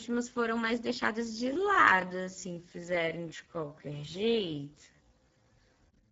últimas foram mais deixadas de lado, assim, fizeram de qualquer jeito.